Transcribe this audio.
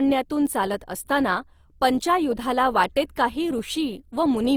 अरण्यातून चालत असताना पंचायुधाला वाटेत काही ऋषी व मुनी